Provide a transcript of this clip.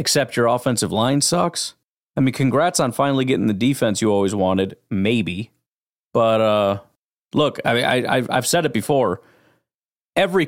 except your offensive line sucks, I mean, congrats on finally getting the defense you always wanted, maybe. But uh, look, I mean, I, I've, I've said it before. Every